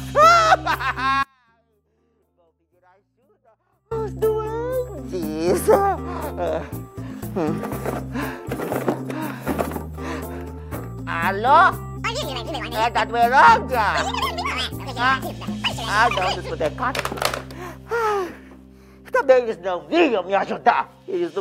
aos duendes. Alô? É da Duelândia? Ah, não, do supermercado? Também eles não vinham me ajudar. Eles